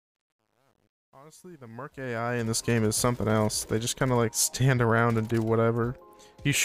standing around? Honestly, the Merc AI in this game is something else. They just kind of like stand around and do whatever. You